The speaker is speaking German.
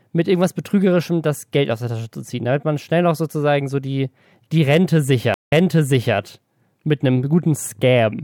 mit irgendwas Betrügerischem das Geld aus der Tasche zu ziehen, damit man schnell noch sozusagen so die, die Rente sichert. Mit einem guten Scam.